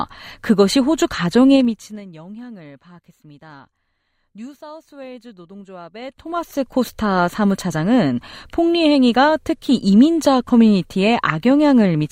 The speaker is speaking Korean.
그것이 호주 가정에 미치는 영향을 파악했습니다. 뉴사우스웨일즈 노동조합의 토마스 코스타 사무차장은 폭리 행위가 특히 이민자 커뮤니티에 악영향을